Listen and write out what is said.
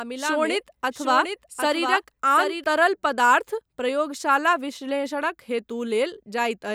मामिलामे शोणित अथवा शरीरक आन तरल पदार्थ प्रयोगशाला विश्लेषणक हेतु लेल जाइत